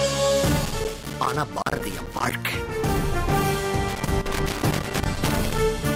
ஆனா பாரதி என் வாழ்க்கை